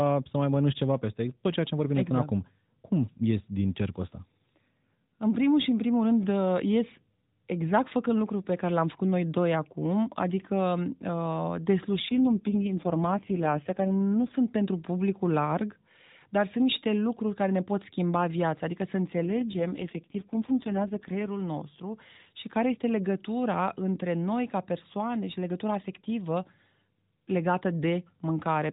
să mai mănânci ceva peste, tot ceea ce am vorbit exact. până acum. Cum ies din cercul ăsta? În primul și în primul rând, uh, ies exact făcând lucrul pe care l-am făcut noi doi acum, adică uh, deslușind un pic informațiile astea care nu sunt pentru publicul larg, dar sunt niște lucruri care ne pot schimba viața, adică să înțelegem efectiv cum funcționează creierul nostru și care este legătura între noi ca persoane și legătura afectivă legată de mâncare,